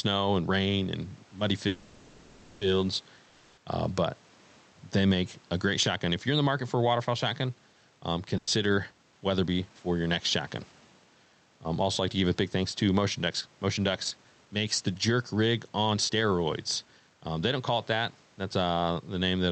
snow and rain and muddy fields, uh, but they make a great shotgun. If you're in the market for a waterfowl shotgun, um, consider Weatherby for your next shotgun. Um, also, like to give a big thanks to Motion Ducks. Motion Ducks makes the jerk rig on steroids. Um, they don't call it that. That's uh, the name that